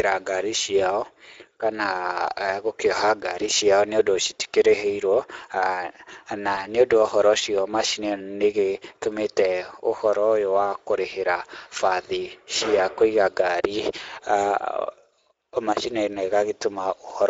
ngari ciao kana gũkĩoha ngari ciao nĩ ũndũ citikĩrĩhĩirwo. Na nĩ ũndũ wa ũhoro ũcio macini ĩno nĩ gĩtũmĩte ũhoro ũyũ wa kũrĩhĩra bathi cia kũiga ngari, macini ĩno ĩgagĩtũma ũhoro